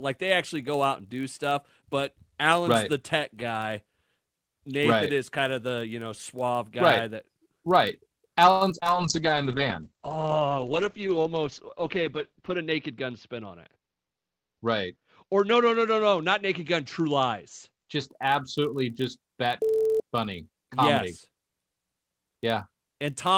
like they actually go out and do stuff, but Alan's right. the tech guy. Nathan right. is kind of the, you know, suave guy right. that Right. Alan's Alan's the guy in the van. Oh, what if you almost okay, but put a Naked Gun spin on it, right? Or no, no, no, no, no, not Naked Gun, True Lies. Just absolutely, just bat funny comedy. Yes. Yeah. And Tom